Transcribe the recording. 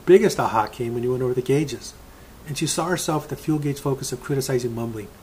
biggest aha came when you went over the gauges, and she saw herself at the fuel gauge focus of criticizing mumbling.